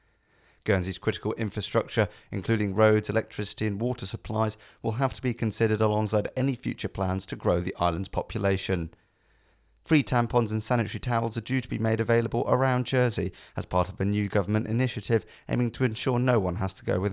Guernsey's critical infrastructure, including roads, electricity, and water supplies, will have to be considered alongside any future plans to grow the island's population. Free tampons and sanitary towels are due to be made available around Jersey as part of a new government initiative aiming to ensure no one has to go